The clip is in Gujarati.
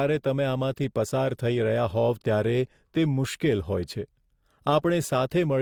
જ્યારે તમે આમાંથી પસાર થઈ રહ્યા હોવ ત્યારે તે મુશ્કેલ હોય છે! આપણે સાથે